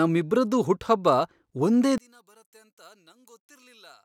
ನಮ್ಮಿಬ್ರದ್ದೂ ಹುಟ್ಟ್ಹಬ್ಬ ಒಂದೇ ದಿನ ಬರತ್ತೆ ಅಂತ ನಂಗೊತ್ತಿರ್ಲಿಲ್ಲ!